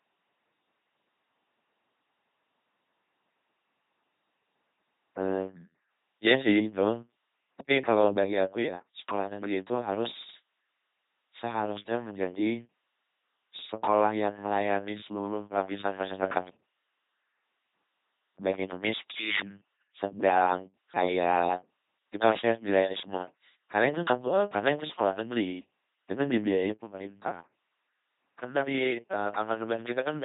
Eh, iya sih itu. Tapi kalau bagi aku ya sekolah negeri itu harus seharusnya menjadi sekolah yang melayani seluruh lapisan masyarakat, baik itu miskin, sedang, kaya, itu harusnya dilayani semua. Karena itu kampu- eh, karena itu sekolah negeri, itu dibiayai pemerintah. Kan dari eh, amandemen kita kan udah